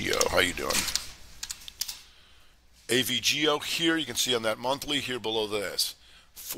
How you doing? AVGO here, you can see on that monthly here below this,